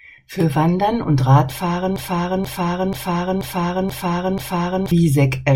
Für Wandern und Radfahren Lumda-Wieseck